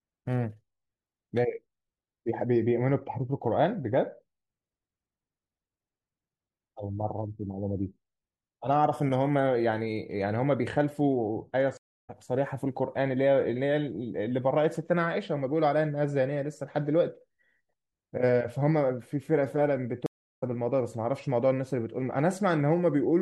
امم لا بيح- بي- بيؤمنوا بتحريف القران بجد اول مره اعرف المعلومه دي انا اعرف ان هم يعني يعني هم بيخالفوا ايه صح- صريحه في القران اللي هي اللي هي اللي برأت ستنا عائشه هم بيقولوا عليها انها زانيه لسه لحد دلوقتي آه، فهم في فرقه فعلا بتؤمن بالموضوع بس ما اعرفش موضوع الناس اللي بتقول انا اسمع ان هم